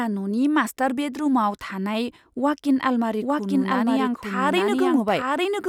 न'नि मास्टार बेडरुमआव थानाय वाक इन आलमारिखौ नुनानै आं थारैनो गोमोबाय,